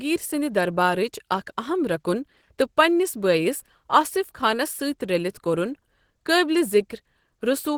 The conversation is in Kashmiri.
سٕنٛدِ دربارٕچ اَکھ اَہم رُکُن تہٕ پنٛنِس بٲیِس آصف خانس سۭتۍ رٔلِتھ کوٚرُن قٲبلہِ ذِکِر رسوخ